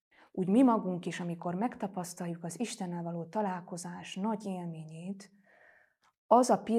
úgy mi magunk is, amikor megtapasztaljuk az Istennel való találkozás nagy élményét, az a